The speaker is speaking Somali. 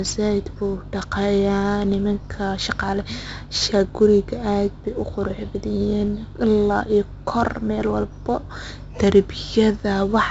saaid buu uu daqayo nimanka Shalala guurika aad baay uu qurubadayihin ilaa iyo koor mal walbo darbiyada waxaa